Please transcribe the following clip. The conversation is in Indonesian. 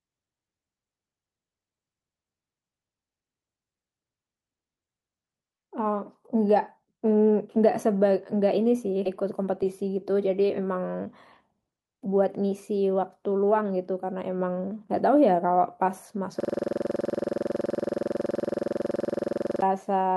Eh, nggak mm, nggak seba nggak ini sih, ikut kompetisi gitu. Jadi emang buat ngisi waktu luang gitu karena emang nggak tahu ya kalau pas masuk ngerasa